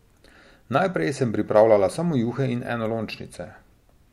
Naprej sem pripravljala samo juhe in enolončnice.